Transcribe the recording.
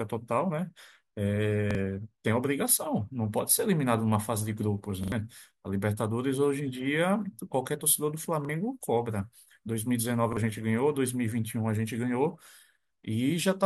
total, né, é, tem obrigação, não pode ser eliminado numa fase de grupos, né? A Libertadores hoje em dia, qualquer torcedor do Flamengo cobra. 2019 a gente ganhou, 2021 a gente ganhou e já está